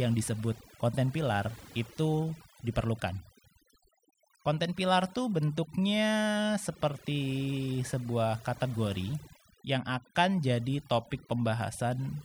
yang disebut konten pilar itu diperlukan. Konten pilar tuh bentuknya seperti sebuah kategori yang akan jadi topik pembahasan